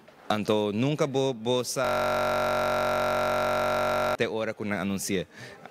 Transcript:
então nunca vou vou sa até hora que não anuncia